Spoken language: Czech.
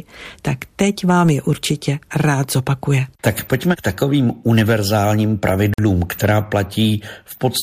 tak teď vám je určitě rád zopakuje. Tak pojďme k takovým univerzálním pravidlům, která platí v